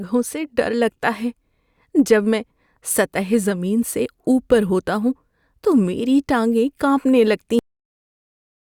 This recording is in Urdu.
جگہوں سے ڈر لگتا ہے۔ جب میں سطح زمین سے اوپر ہوتا ہوں تو میری ٹانگیں کانپنے لگتی میرا